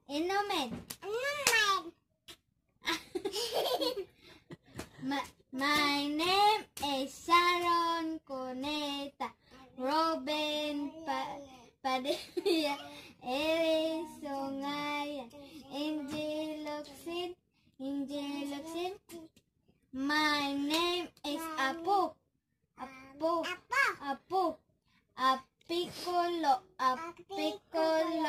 Padilla, Eri Sungayan, Inji Luxin, Inji Luxin. My name is Apu. Apu. Apu. Apicolo. Apicolo.